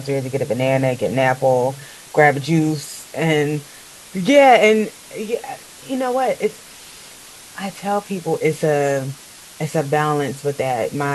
downstairs and get a banana, get an apple, grab a juice, and yeah, and yeah, you know what? It's I tell people it's a it's a balance with that. My